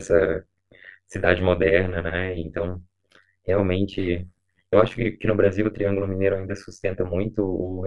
essa cidade moderna, né? Então Realmente, eu acho que, que no Brasil o Triângulo Mineiro ainda sustenta muito o